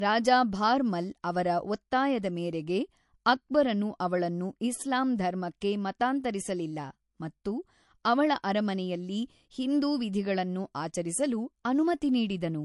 ರಾಜಾ ಭಾರ್‌ಮಲ್‌ ಅವರ ಒತ್ತಾಯದ ಮೇರೆಗೆ ಅಕ್ಬರನು ಅವಳನ್ನು ಇಸ್ಲಾಂ ಧರ್ಮಕ್ಕೆ ಮತಾಂತರಿಸಲಿಲ್ಲ ಮತ್ತು ಅವಳ ಅರಮನೆಯಲ್ಲಿ ಹಿಂದೂ ವಿಧಿಗಳನ್ನು ಆಚರಿಸಲು ಅನುಮತಿ ನೀಡಿದನು.